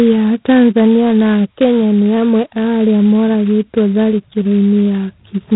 Raiya atanzania na akenya nĩ amwe aarĩa mũragĩtwo tharĩkĩro-inĩ ya